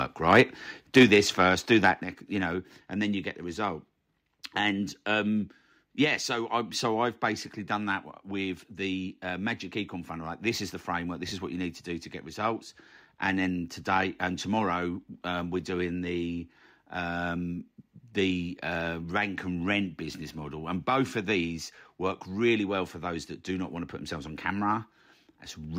right? do this first, do that next, you know, and then you get the result. And um, yeah, so I so I've basically done that with the uh, Magic Ecom Funnel. Like this is the framework. This is what you need to do to get results. And then today and tomorrow um, we're doing the um, the uh, rank and rent business model, and both of these work really well for those that do not want to put themselves on camera. Re-